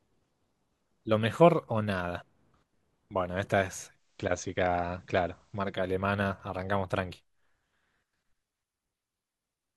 Lo mejor o nada. Bueno, esta es clásica, claro, marca alemana, arrancamos tranqui.